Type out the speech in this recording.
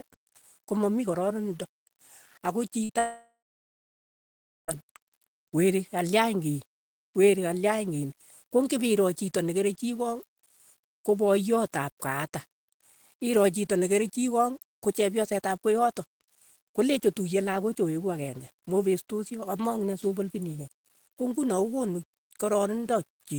komamii kararindo, ako chito weri, kalyain kii, weri kalyain kii, kong'ipiro chito nekere chii koong', ko poyat ap kaatak, iro chito nekere chii koong, ko chepyoset ap koyatak, koleech otuye lakoo chu oeku ageng'e, mopestosi amak nee so polchinikei, ko ng'uno kokonu kororindo